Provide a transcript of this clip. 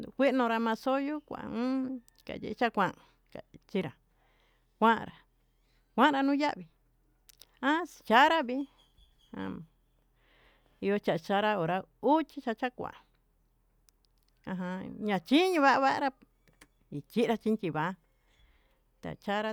Nduu kuenra maxoyo kuá ummm kaye chakuan ka'a chenrá kuanrá, kuanra nuu yavii anx chanraví an chachanra unra uchí cha chanrá kua jan ñachinri vavanrá, vichinrá chinchi va'a tachanra